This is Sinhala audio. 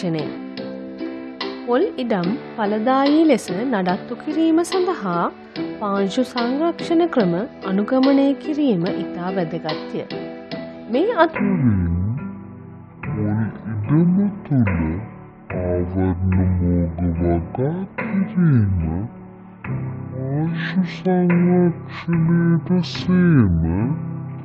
පොල් ඉඩම් පලදායී ලෙස නඩත්තු කිරීම සඳහා පාංශු සංරක්ෂණ ක්‍රම අනුගමනය කිරීම ඉතා වැදගත්ය. මේ අතරින් පොල් ඉඩම තුළ ආවරණ බෝග වගා කිරීම පාංශු සංරක්ෂණයට සේම